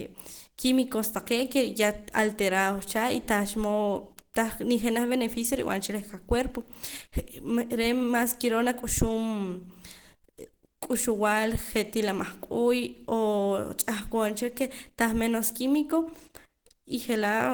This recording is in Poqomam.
químicos taqee' ke ya alterados cha y tahcha mood tah nijenaj beneficio rib'an cha reh qacuerpo je' mas kiroo nak'uxum k'uxb'al je'tii la mahk'uy o ch'ahqon cha ke tah menos químico y je'laa